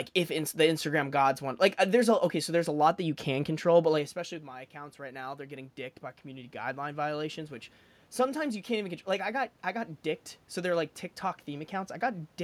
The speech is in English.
like if in- the Instagram gods want like uh, there's a okay so there's a lot that you can control but like especially with my accounts right now they're getting dicked by community guideline violations which sometimes you can't even control. like I got I got dicked so they're like TikTok theme accounts I got